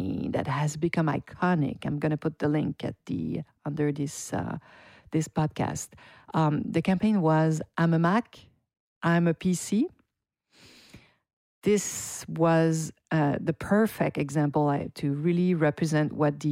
that has become iconic? I'm going to put the link at the under this uh, this podcast. Um, the campaign was "I'm a Mac, I'm a PC." This was uh, the perfect example to really represent what the